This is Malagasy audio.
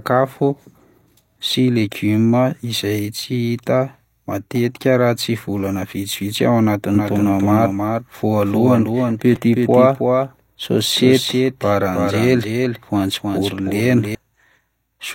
sakafo sy legioma izay tsy hita matetika raha tsy volana vitsivitsy ao anatin'ny taona maro: voalohany petit pois, sôsety, baranjely, voanjobory lena,